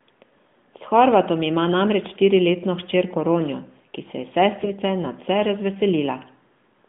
S Horvatom ima namreč štiriletno hčerko Ronjo, ki se je sestrice nadvse razveselila.